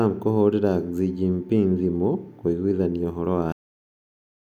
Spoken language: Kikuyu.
Trump kũhũrĩra Xi Jinping thimũ na kũiguithania ũhoro wa